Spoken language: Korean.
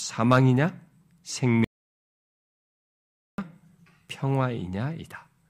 사망이냐 생명이냐 평화이냐이다.